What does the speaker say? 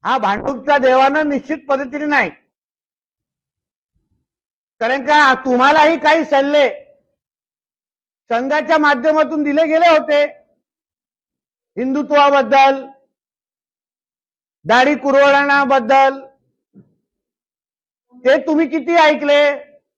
हा भांडूपचा देवानं निश्चित पद्धतीने नाही कारण का तुम्हालाही काही सल्ले संघाच्या माध्यमातून दिले गेले होते हिंदुत्वाबद्दल दाढी कुरवळण्याबद्दल ते तुम्ही किती ऐकले